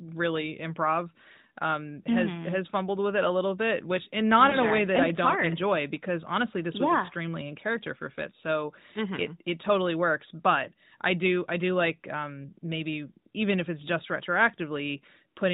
really improv um, has mm-hmm. has fumbled with it a little bit, which and not sure. in a way that and I don't hard. enjoy because honestly this was yeah. extremely in character for Fitz, so mm-hmm. it it totally works. But I do I do like um, maybe even if it's just retroactively putting